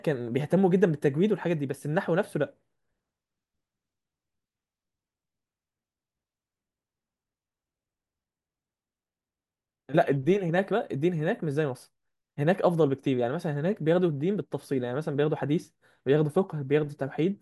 كان بيهتموا جدا بالتجويد والحاجات دي بس النحو نفسه لا لا الدين هناك بقى الدين هناك مش زي مصر هناك افضل بكتير يعني مثلا هناك بياخدوا الدين بالتفصيل يعني مثلا بياخدوا حديث بياخدوا فقه بياخدوا توحيد